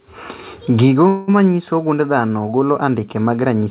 Gigo manyiso gund dhano golo andike mag ranyisi